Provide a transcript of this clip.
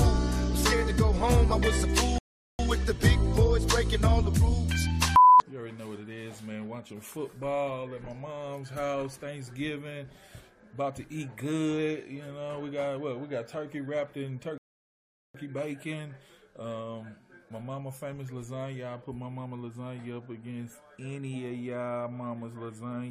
I'm scared to go home. I was a fool with the big boys breaking all the rules. You already know what it is, man. Watching football at my mom's house, Thanksgiving about to eat good. You know, we got what? We got turkey wrapped in turkey bacon. Um, my mama famous lasagna. I put my mama lasagna up against any of y'all mama's lasagna.